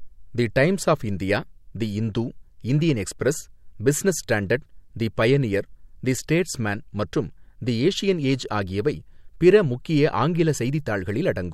The times of India, the Hindu, Indian express, business standard, the pioneer, the statesman மற்றும் the Asian age ஆகியவை பிற முக்கிய ஆங்கில செய்தித்தாள்களில் அடங்கும்.